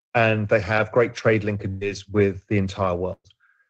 and they have great trade linkages with the entire world.